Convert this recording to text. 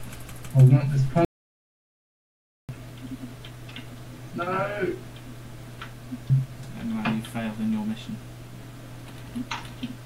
I want this point, No. Anyway, you failed in your mission.